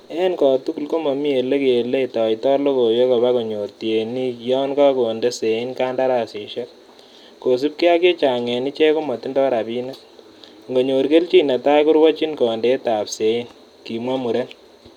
En kotugul komomi ele keletoito logoiywek koba konyor tienik yon kakonde sein kandarasisiek, kosiibge ak chechang en ichek komotindo rabinik, ingonyor kelchin neta korwochin kondeet ab sein, kimwa muren.